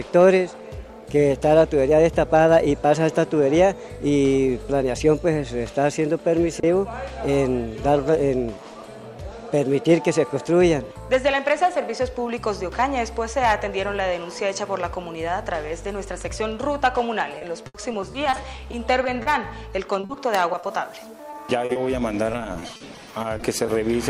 sectores que está la tubería destapada y pasa esta tubería y planeación pues está siendo permisivo en dar en permitir que se construyan. Desde la empresa de servicios públicos de Ocaña, después se atendieron la denuncia hecha por la comunidad a través de nuestra sección Ruta Comunal. En los próximos días intervendrán el conducto de agua potable. Ya yo voy a mandar a, que se revise